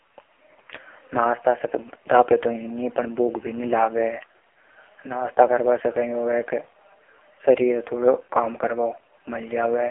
नाश्ता से पेट भी नी भरे तो भूख भी नी लागे। नाश्ता से शरीर हे काम करबो मल जावे।